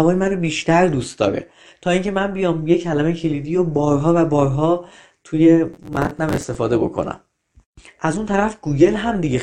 منو بیشتر دوست داره تا اینکه من بیام یه کلمه کلیدی و بارها و بارها توی متنم استفاده بکنم از اون طرف گوگل هم دیگه